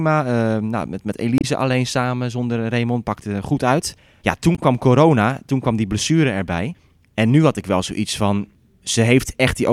prima. nou, met, met Elise alleen samen, zonder Raymond, pakte goed uit. Ja, toen kwam corona, toen kwam die blessure erbij. En nu had ik wel zoiets van, ze heeft echt die